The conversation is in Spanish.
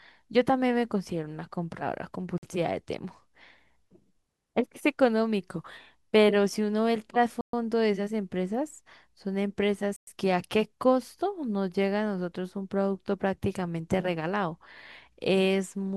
yo también me considero una compradora compulsiva de Temo. Es que es económico, pero si uno ve el trasfondo de esas empresas, son empresas que a qué costo nos llega a nosotros un producto prácticamente regalado. Es